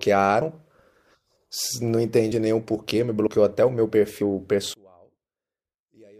bloquearam. S- Não entendi nenhum porquê, me bloqueou até o meu perfil pessoal. E aí